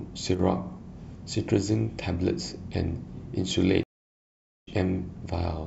Syrup Cetirizine Tablets and Insulatard M Vial